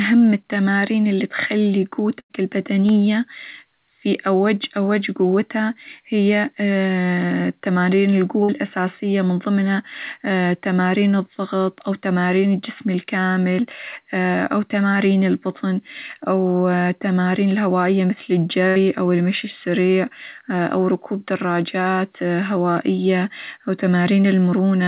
أهم التمارين اللي تخلي قوتك البدنية في أوج أوج قوتها هي تمارين القوة الأساسية، من ظمنها تمارين الظغط، أو تمارين الجسم الكامل أو تمارين البطن، أو التمارين الهوائية مثل: الجري، أو المشي السريع، أو ركوب دراجات هوائية، أو تمارين المرونة